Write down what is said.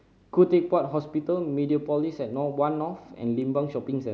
Khoo Teck Puat Hospital Mediapolis at Nine One North and Limbang Shopping